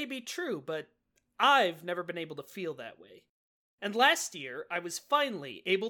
be true, but I've never been able to feel that way. And last year, I was finally able